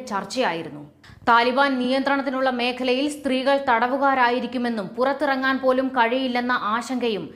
ചർച്ചയായിരുന്നു താലിബാൻ നിയന്ത്രണത്തിനുള്ള മേഖലയിൽ സ്ത്രീകൾ തടവുകാരായിരിക്കുമെന്നും പുറത്തിറങ്ങാൻ പോലും കഴിയില്ലെന്ന ആശങ്കയും